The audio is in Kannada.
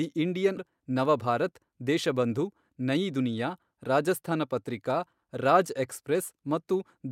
ದಿ ಇಂಡಿಯನ್ ನವ ಭಾರತ್, ದೇಶಬಂಧು, ನಯೀ ದುನಿಯಾ, ರಾಜಸ್ಥಾನ ಪತ್ರಿಕಾ, ರಾಜ್ ಎಕ್ಸ್ಪ್ರೆಸ್ ಮತ್ತು